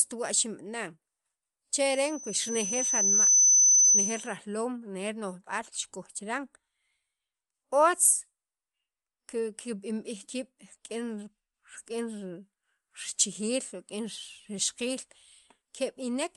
wa xinb'anan, cheren renejeel ranma', renejeel rajloom, renejeel nojb'aal xirikoj chiran otz kikb'inb'ej kiib' rik'in richijiil o rik'in rixaqiil keb'inek